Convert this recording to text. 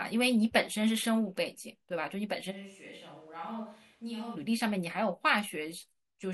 因为你本身是生物背景，对吧？就你本身是学生物，然后你以后履历上面你还有化学，就